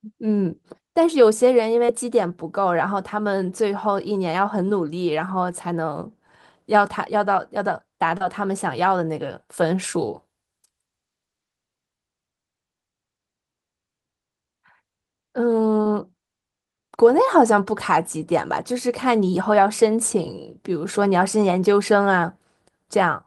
嗯，但是有些人因为绩点不够，然后他们最后一年要很努力，然后才能要他要到要到达到他们想要的那个分数。嗯，国内好像不卡绩点吧，就是看你以后要申请，比如说你要申请研究生啊，这样，